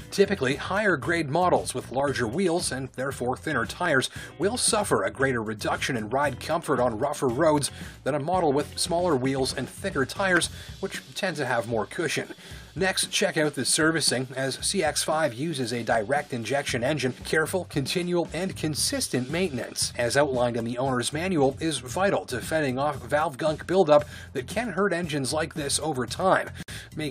Typically, higher grade models with larger wheels and therefore thinner tires will suffer a greater reduction in ride comfort on rougher roads than a model with smaller wheels and thicker tires, which tend to have more cushion. Next, check out the service promising, as CX-5 uses a direct injection engine, careful, continual, and consistent maintenance, as outlined in the owner's manual, is vital to fending off valve gunk buildup that can hurt engines like this over time. Make